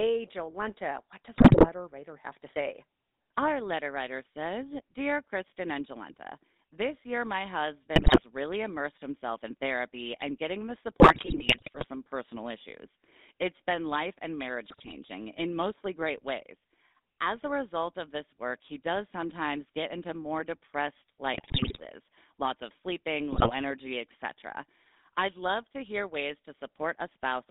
day. Jolenta, what does our letter writer have to say? Our letter writer says Dear Kristen and Jolenta, this year my husband has really immersed himself in therapy and getting the support he needs for some personal issues. It's been life and marriage changing in mostly great ways. As a result of this work, he does sometimes get into more depressed like phases, lots of sleeping, low energy, etc. I'd love to hear ways to support a spouse